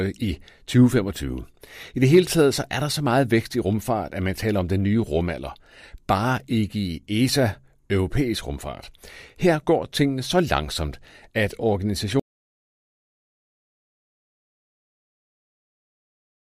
i 2025. I det hele taget så er der så meget vægt i rumfart, at man taler om den nye rumalder. Bare ikke i ESA, europæisk rumfart. Her går tingene så langsomt, at organisationens